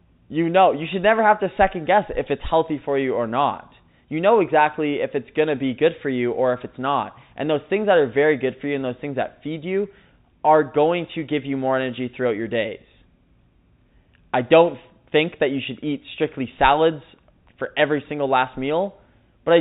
you know, you should never have to second guess if it's healthy for you or not. You know exactly if it's gonna be good for you or if it's not. And those things that are very good for you and those things that feed you are going to give you more energy throughout your days. I don't think that you should eat strictly salads for every single last meal, but I